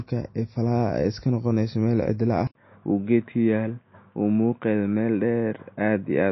durkas ay iska noqonesa mel cidla ah oo ged an ged kuyalin oo muqeda mel dher oo aad iyo aad